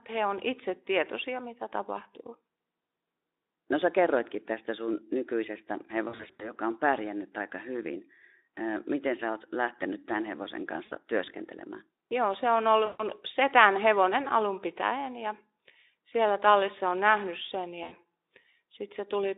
että he on itse tietoisia, mitä tapahtuu. No sä kerroitkin tästä sun nykyisestä hevosesta, joka on pärjännyt aika hyvin – Miten sä oot lähtenyt tämän hevosen kanssa työskentelemään? Joo, se on ollut mun setän hevonen alun pitäen ja siellä tallissa on nähnyt sen ja sitten se tuli